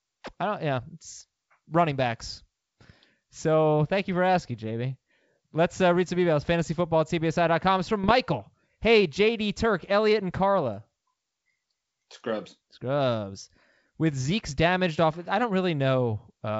I don't yeah, it's running backs. So thank you for asking, JB. Let's uh, read some emails. Fantasyfootball at CBSI.com. It's from Michael. Hey, JD Turk, Elliot, and Carla. Scrubs. Scrubs. With Zeke's damaged off, I don't really know